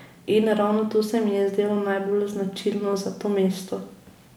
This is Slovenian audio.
In ravno to se mi je zdelo najbolj značilno za to mesto.